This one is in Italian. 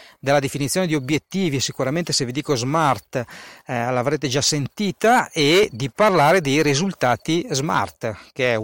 della definizione di obiettivi, sicuramente se vi dico smart eh, l'avrete già sentita, e di parlare dei risultati smart, che è